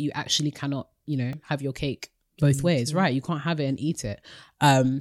you actually cannot you know have your cake both ways right you can't have it and eat it um